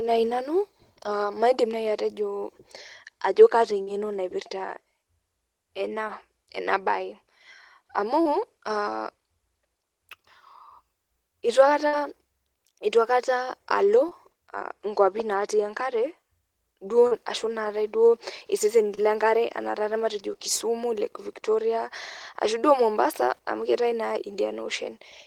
nai nanu, ah maidim nai atejo ajo kaata eng'eno naipirta enabae. Amu, itu aikata alo inkwapi natii enkare, ashu natae duo iseseni lenkare ana taata matejo Kisumu lake Victoria, ashu duo Mombasa amu keetae naa Indian Ocean. Itu